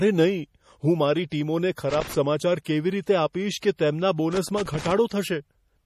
અરે નહીં...હું મારી ટીમોને ખરાબ સમાચાર કેવી રીતે આપીશ કે તેમના બોનસમાં ઘટાડો થશે?